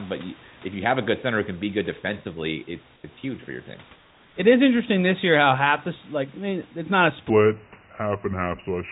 But you, if you have a good center who can be good defensively, it's it's huge for your team. It is interesting this year how half this like I mean it's not a split half and half, so I